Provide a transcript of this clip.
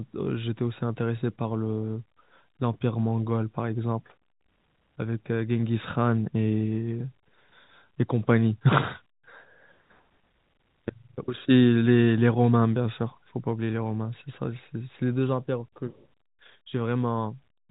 euh, j'étais aussi intéressé par le l'empire mongol par exemple, avec euh, Genghis Khan et et compagnie. Aussi les les Romains bien sûr, faut pas oublier les Romains. C'est ça, c'est c'est les deux empires que j'ai vraiment